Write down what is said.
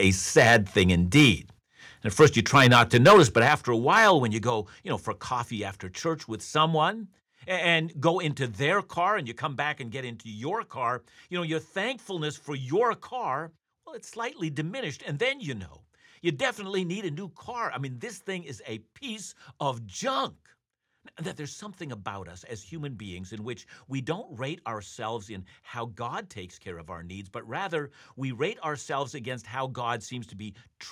a sad thing indeed. And at first you try not to notice, but after a while, when you go, you know, for coffee after church with someone, and go into their car and you come back and get into your car, you know, your thankfulness for your car, well, it's slightly diminished. And then you know you definitely need a new car. I mean, this thing is a piece of junk. That there's something about us as human beings in which we don't rate ourselves in how God takes care of our needs, but rather we rate ourselves against how God seems to be